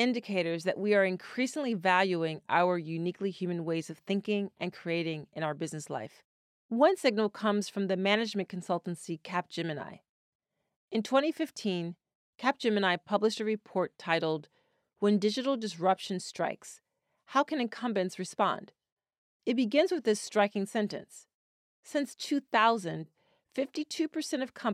indicators that we are increasingly valuing our uniquely human ways of thinking and creating in our business life. One signal comes from the management consultancy Capgemini. In 2015, Capgemini published a report titled When Digital Disruption Strikes How Can Incumbents Respond? It begins with this striking sentence Since 2000, 52% of